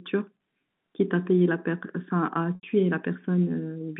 quitte à payer la per- enfin, à tuer la personne euh, ou